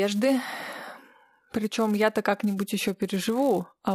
одежды, причем я-то как-нибудь еще переживу, а